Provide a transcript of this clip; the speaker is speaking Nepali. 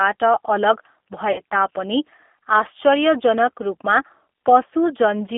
अलग भए तापनि आश्चर्यजनक रूपमा पशु